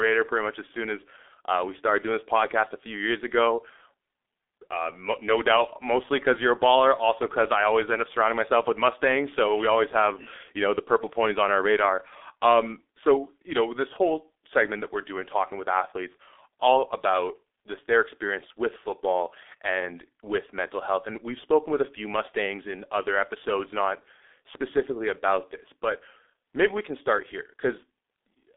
radar pretty much as soon as uh, we started doing this podcast a few years ago. Uh, mo- no doubt, mostly because you're a baller, also because I always end up surrounding myself with Mustangs. So we always have, you know, the purple ponies on our radar. Um, so, you know, this whole segment that we're doing, talking with athletes, all about this their experience with football and with mental health. And we've spoken with a few Mustangs in other episodes, not specifically about this, but maybe we can start here because